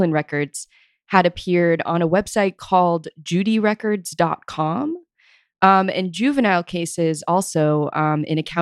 records had appeared on a website called judyrecords.com. Um, and juvenile cases, also um, in a county